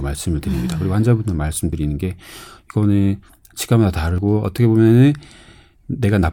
말씀을 드립니다. 그리고 환자분들 말씀드리는 게 이거는 치과마다 다르고 어떻게 보면은 내가